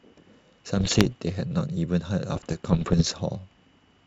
some said they had not even heard of the conference hall